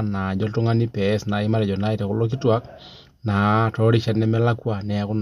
naajo oltung'ani peas tekulo kituak neeku